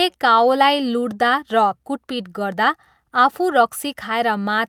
काओलाई लुट्दा र कुटपिट गर्दा आफू रक्सी खाएर